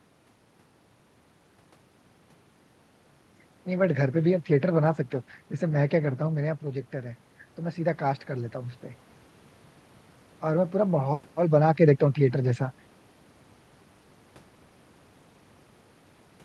नहीं बट घर पे भी आप थिएटर बना सकते हो जैसे मैं क्या करता हूँ मेरे यहाँ प्रोजेक्टर है तो मैं सीधा कास्ट कर लेता हूँ उस पे और मैं पूरा माहौल बना के देखता हूँ थिएटर जैसा